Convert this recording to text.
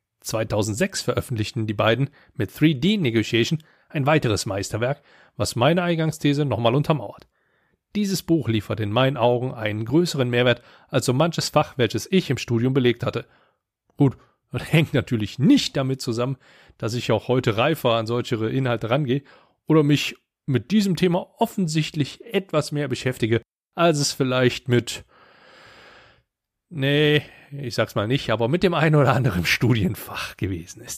2006 veröffentlichten die beiden mit 3D Negotiation ein weiteres Meisterwerk, was meine Eingangsthese nochmal untermauert. Dieses Buch liefert in meinen Augen einen größeren Mehrwert als so manches Fach, welches ich im Studium belegt hatte. Gut, das hängt natürlich nicht damit zusammen, dass ich auch heute reifer an solche Inhalte rangehe oder mich mit diesem Thema offensichtlich etwas mehr beschäftige, als es vielleicht mit nee, ich sag's mal nicht, aber mit dem ein oder anderen Studienfach gewesen